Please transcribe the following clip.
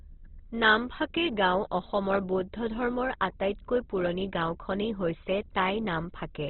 নামফাকে গাঁওঃ অসমৰ বৌদ্ধ ধৰ্মৰ আটাইতকৈ পুৰণি গাঁওখনেই হৈছে টাই নামফাকে।